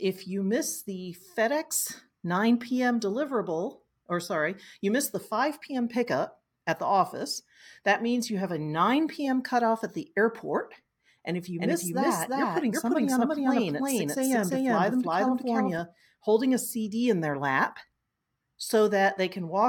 if you miss the FedEx 9 p.m. deliverable, or sorry, you miss the 5 p.m. pickup, at the office. That means you have a 9 p.m. cutoff at the airport. And if you miss that, you're putting somebody on a plane at 6 a.m. to fly them to California holding a CD in their lap so that they can walk